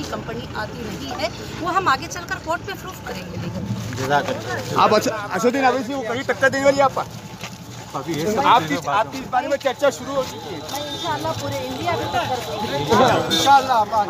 company आती नहीं है वो हम आगे चलकर कोर्ट में प्रूफ करेंगे आप अच्छा, अच्छा वो कभी टक्कर देने वाली आप आपकी आपकी इस बारे में चर्चा शुरू हो चुकी है पूरे तो इंडिया